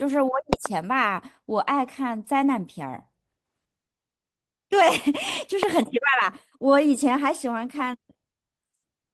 就是我以前吧，我爱看灾难片儿，对，就是很奇怪吧，我以前还喜欢看，